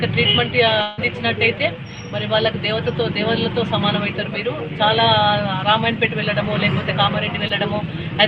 treatment అందించినట్టయితే మరి వాళ్ళకు దేవతతో దేవతలతో సమానమవుతారు మీరు చాలా రామాయణపేట వెళ్ళడము లేకపోతే కామారెడ్డి